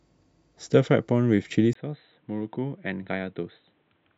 Stir Fried Pawn with Chili Sauce Muruku and Kaya Toast